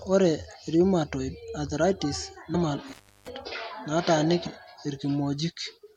ore rheumatoid arthritis, keitanyamal nataaniki irkimojik.